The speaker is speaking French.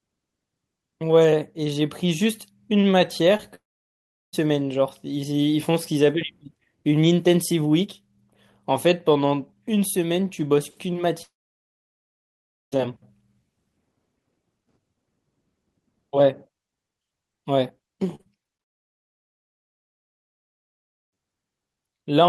ouais, et j'ai pris juste une matière que semaine. Genre, ils, ils font ce qu'ils appellent une intensive week. En fait, pendant une semaine, tu bosses qu'une matière l'examen. Ouais, ouais. là,